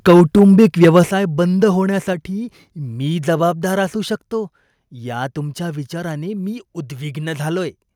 कौटुंबिक व्यवसाय बंद होण्यासाठी मी जबाबदार असू शकतो या तुमच्या विचाराने मी उद्विग्न झालोय.